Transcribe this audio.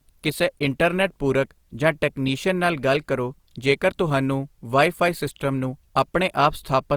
ਕਿਸੇ ਇੰਟਰਨੈੱਟ ਪੂਰਕ ਜਾਂ ਟੈਕਨੀਸ਼ੀਅਨ ਨਾਲ ਗੱਲ ਕਰੋ, ਜੇਕਰ ਤੁਹਾਨੂੰ ਵਾਈ ਫਾਈ ਸਿਸਟਮ ਨੂੰ ਆਪਣੇ ਆਪ ਸਥਾਪਤ